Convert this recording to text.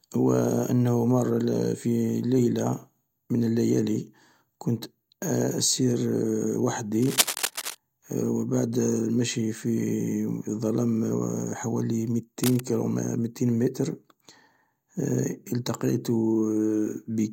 هو أنه مرة في ليلة من الليالي كنت أسير وحدي و بعد المشيء في الظلام حوالي ميتين كيلومتر ميتين متر إلتقيت